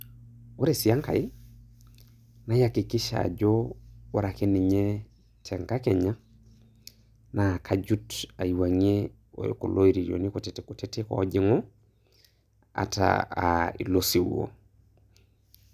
ore sii enkae, nayakikisha ajo ore ake ninye tenkakenya naa kajut ,aiwuangie kulo oiterioni kutitik oojing'u ata ilo siwuo.